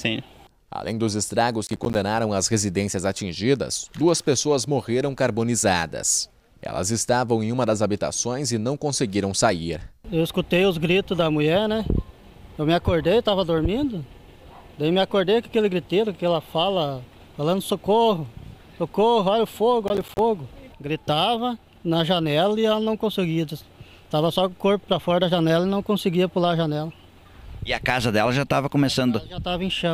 incêndio. Além dos estragos que condenaram as residências atingidas, duas pessoas morreram carbonizadas. Elas estavam em uma das habitações e não conseguiram sair. Eu escutei os gritos da mulher, né? Eu me acordei, estava dormindo. Daí me acordei com aquele griteiro, que ela fala, falando socorro, socorro, olha o fogo, olha o fogo. Gritava na janela e ela não conseguia Tava só com o corpo para fora da janela e não conseguia pular a janela. E a casa dela já estava começando? Já estava em chama,